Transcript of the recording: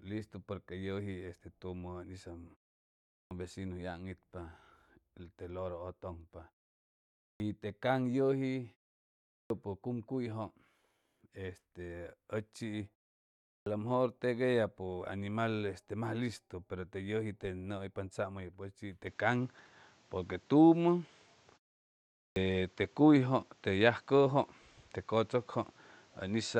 listu porque yeji este tumo en ista tumo vesiju ey an’jipa te loro t tunpa y le kan yeji yopo cumayjo este ochi, alomejor tec ellapo animal mas listu pero te yeji te yomoypa tsamo ochi te con porque tumo te loyjo te de valsici te cotsuciti en lisam